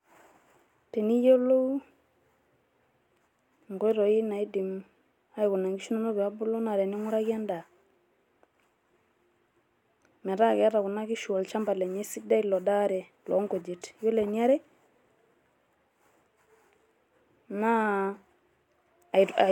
Teniyiolou nkoitoi naidim aikuna nkishu inonok pee ebulu naa tening`uraki endaa. Metaa keeta kuna kishu olchamba lenye sidai lodaare loo nkujit. Yiolo e niare naa